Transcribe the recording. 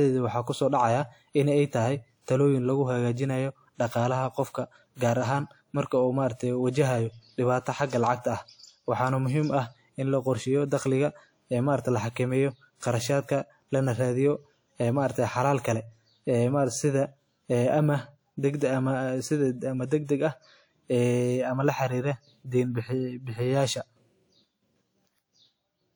haddii ay tahay lacag yar.